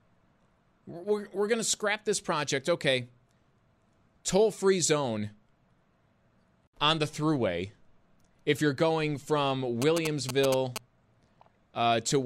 We're we're going to scrap this project. Okay, toll free zone on the Thruway. If you're going from Williamsville uh, to